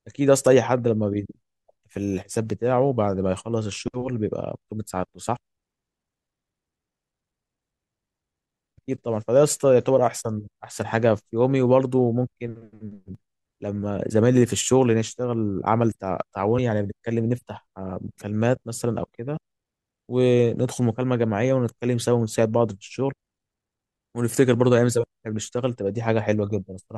اكيد اصلا اي حد لما بي في الحساب بتاعه بعد ما يخلص الشغل بيبقى في قمه سعادته صح اكيد طبعا فده يا اسطى يعتبر احسن احسن حاجه في يومي وبرضه ممكن لما زمايلي اللي في الشغل نشتغل عمل تع- تعاوني يعني بنتكلم نفتح آه، مكالمات مثلا او كده وندخل مكالمه جماعيه ونتكلم سوا ونساعد بعض في الشغل ونفتكر برضه ايام زمان كنا بنشتغل تبقى دي حاجه حلوه جدا الصراحه